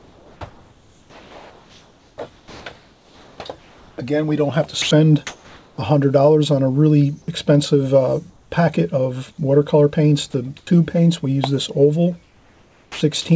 Again, we don't have to spend $100 on a really expensive uh, packet of watercolor paints. The tube paints, we use this Oval 16.